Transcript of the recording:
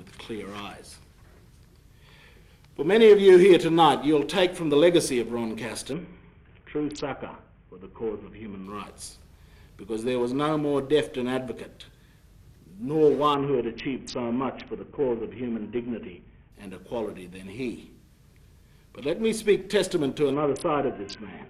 with clear eyes. For many of you here tonight, you'll take from the legacy of Ron Castan true succour for the cause of human rights because there was no more deft an advocate, nor one who had achieved so much for the cause of human dignity and equality than he. But let me speak testament to another side of this man,